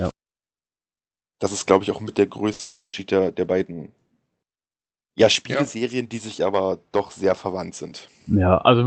Ja. Das ist, glaube ich, auch mit der größte Unterschied der, der beiden ja, Spielserien, ja. die sich aber doch sehr verwandt sind. Ja, also